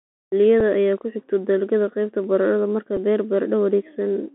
xilliyada ay ku xigto dalagyada qaybta baradhada. Markaa beer baradho wareegsan